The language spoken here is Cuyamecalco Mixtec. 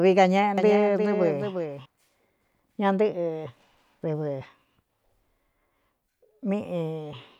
ntuvi kañeꞌe nɨ́ ntɨ́vɨ ña ntɨ́ꞌɨ dɨvɨ míꞌi